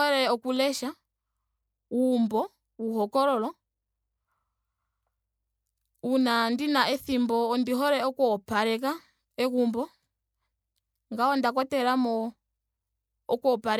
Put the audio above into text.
hole oku lesha uuumbo wuuhokololo. uuna ndina ethimbo ondi hole oku opaleka egumbo ngawo onda kwatela mo oku opaleka